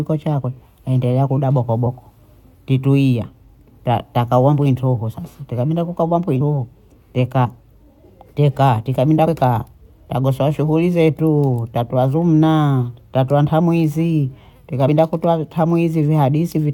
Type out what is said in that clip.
chakwe aendelea kuda bokoboko, tituhiya ta- takauwa mbwiyi ntuhu sasa, tikabinda kukauwa mbwiyi ntuhu teka teka tikabinda kweka yagosowa shughuli zetu twatoa zumna, twatoa ntamwizi, tikabinda kutoa tamwizi viye hadithi